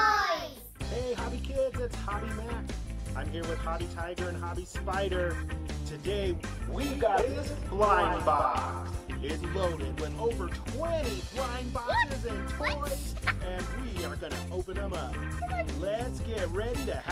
toys! Hey Hobby Kids, it's Hobby Mac. I'm here with Hobby Tiger and Hobby Spider. Today, we got biggest blind box. It's loaded with over 20 blind boxes what? and toys, what? and we are gonna open them up. Let's get ready to have